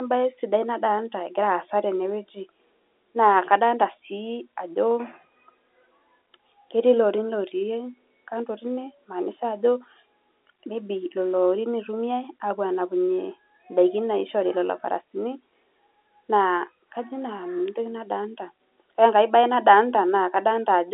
embae sidai nadolta tenewueji , naa kadolta sii ajo ketii iltorin otii kando nagira aitodolu nchere ndaiki enapieki napuoi aisho nena mbaratan .Ore enkae bae nadolta naa kadolta ajo